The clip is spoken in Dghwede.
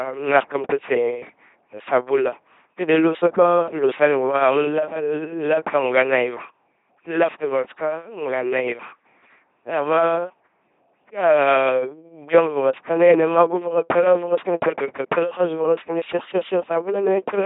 kamta che sabula dida lusaka lus sani la’a kam nga naiva la’afta vgha cka nga naiva ama gam vghachka naina magwa vhja kar avgha ckani kar’a kara kar’a haz vgha chkani shih-shih shih sabula naina kara